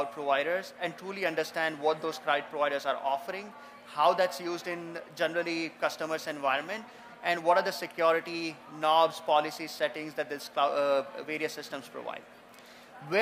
providers and truly understand what those cloud providers are offering, how that's used in generally customers' environment, and what are the security knobs, policy settings that these uh, various systems provide. Where